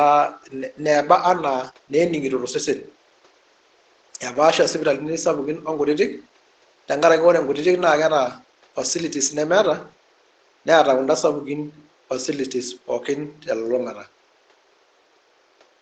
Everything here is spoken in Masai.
inebaa anaa neningito tosesen . Epaasha sipitalini sapukin onkutitk tenkaraki ore nkutitik naa keeta facilities nemeeta ,neeta kun`da sapukin facilities pookin telulungata